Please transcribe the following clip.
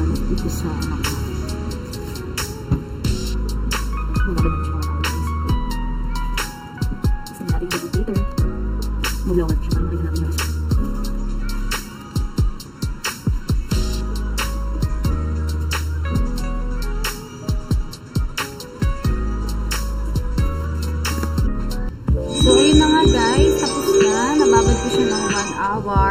dito sa ano